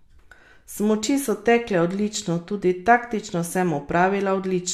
Smuči so tekle odlično, tudi taktično sem opravila odlično.